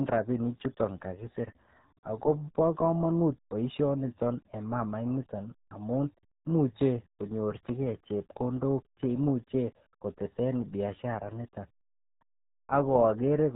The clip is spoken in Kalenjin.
ropinik chuton kakiser. Ako po komonut poishoniton eng mamainitan amu muchei konyorchingei chepkondok cheimuchen kotese biashara nitan ako agere